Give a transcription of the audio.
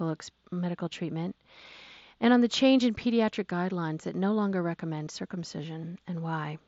ex- medical treatment, and on the change in pediatric guidelines that no longer recommend circumcision and why.